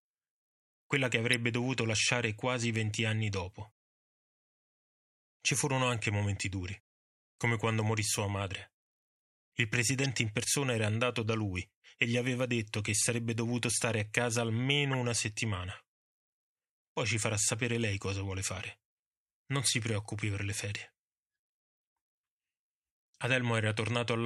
quella che avrebbe dovuto lasciare quasi venti anni dopo. Ci furono anche momenti duri, come quando morì sua madre. Il presidente in persona era andato da lui e gli aveva detto che sarebbe dovuto stare a casa almeno una settimana. Poi ci farà sapere lei cosa vuole fare. Non si preoccupi per le ferie. Adelmo era tornato al